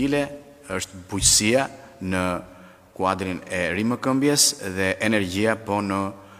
civile, është bujësia në kuadrin e rimë këmbjes dhe energia po në